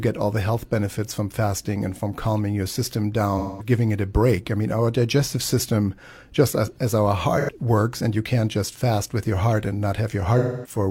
get all the health benefits from fasting and from calming your system down giving it a break. I mean, our digestive system, just as, as our heart works, and you can't just fast with your heart and not have your heart for a